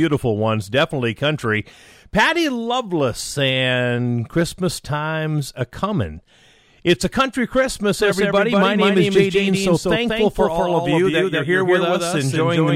beautiful ones, definitely country. Patty Loveless and Christmas Time's a Comin'. It's a country Christmas, everybody. My name is Jay Dean, so thankful for all of you that you're here with us enjoying the